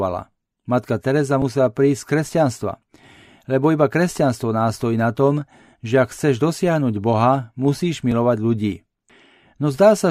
Matka Tereza musela prísť z kresťanstva, lebo iba kresťanstvo nástojí na tom, že ak chceš dosiahnuť Boha, musíš milovať ľudí. No zdá sa,